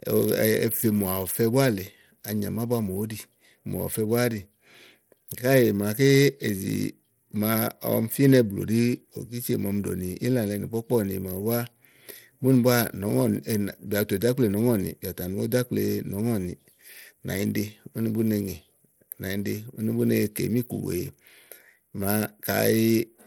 o, efè mò ɔ̀fɛ búá lèe anyàmà ábua mò óɖí mò ɔ̀fɛ búá áɖì. Káèè màaké èzì màa ɔmi fínɛ̀ blù úni ɖí òkísie màa ɔmi ɖòni ílàlɛ nì kpɔ̀kpɔ́ɔ̀ni màawu búá búni búáà nɔ̀ɔ́ŋɔ̀ni bìà bù tò dò akple nɔ̀ɔ́ŋɔ́niì bìà bù tà nù ódo ákple nɔ̀ɔ́ŋɔ̀niì, nànyiɖe úni bú ne ŋè nànyiɖe úni bú ne kè míìku wèe màa kàyi